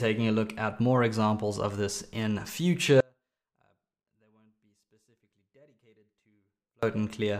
taking a look at more examples of this in future. float and clear,